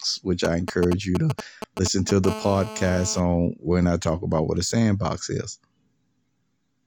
which I encourage you to listen to the podcast on when I talk about what a sandbox is.